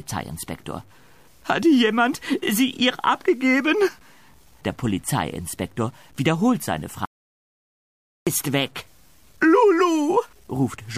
Polizeiinspektor. Hatte jemand sie ihr abgegeben? Der Polizeiinspektor wiederholt seine Frage. ist weg? Lulu, ruft